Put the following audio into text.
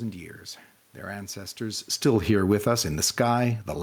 years, their ancestors still here with us in the sky, the